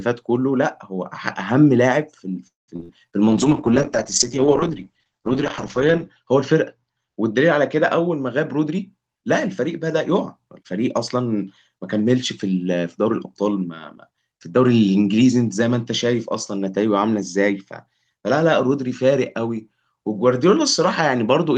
فات كله لا هو أح- أهم لاعب في ال- في ال- في المنظومة كلها بتاعت السيتي هو رودري رودري حرفيا هو الفرقة والدليل على كده أول ما غاب رودري لا الفريق بدأ يقع الفريق أصلا ما كملش في ال- في دوري الأبطال ما في الدوري الانجليزي انت زي ما انت شايف اصلا نتائجه عامله ازاي ف... فلا لا رودري فارق قوي وجوارديولا الصراحه يعني برضو